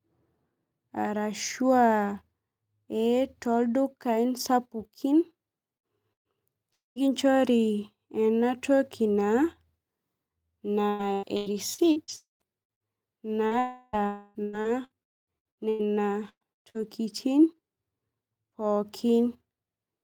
arashua ee toldukai sapukin, nikinchori enatoki naa, naa erisit, naata naa nena tokiting pookin,